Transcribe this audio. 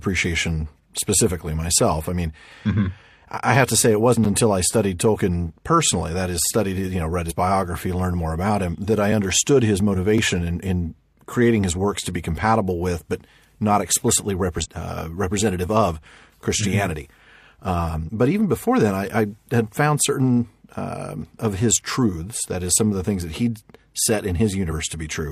appreciation specifically myself. I mean, mm-hmm. I have to say it wasn't until I studied Tolkien personally, that is, studied, you know, read his biography, learned more about him, that I understood his motivation in, in creating his works to be compatible with, but not explicitly represented uh, representative of Christianity. Mm-hmm. Um, but even before then, I, I had found certain um, of his truths, that is, some of the things that he'd set in his universe to be true,